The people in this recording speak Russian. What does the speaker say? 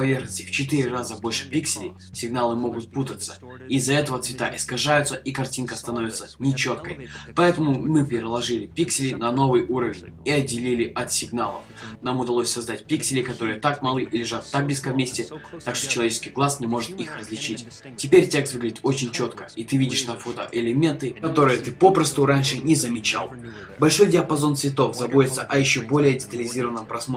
поверхности в 4 раза больше пикселей, сигналы могут путаться. Из-за этого цвета искажаются и картинка становится нечеткой. Поэтому мы переложили пиксели на новый уровень и отделили от сигналов. нам удалось создать пиксели, которые так малы и лежат так близко вместе, так что человеческий глаз не может их различить. Теперь текст выглядит очень четко, и ты видишь на фото элементы, которые ты попросту раньше не замечал. Большой диапазон цветов заботится о еще более детализированном просмотре.